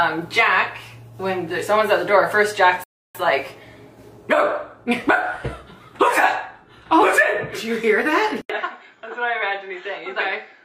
um, Jack, when the, someone's at the door, first Jack's like, no, who's that? Oh, who's it? Do you hear that? yeah, that's what I imagine he's saying. He's okay.